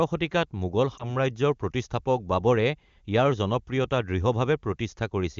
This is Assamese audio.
শতিকাত মোগল সাম্ৰাজ্যৰ প্ৰতিষ্ঠাপক বাবৰে ইয়াৰ জনপ্ৰিয়তা দৃঢ়ভাৱে প্ৰতিষ্ঠা কৰিছিল।